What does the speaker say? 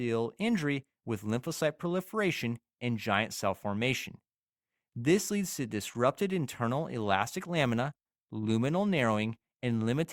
injury with lymphocyte proliferation and giant cell formation. This leads to disrupted internal elastic lamina, luminal narrowing, and limitation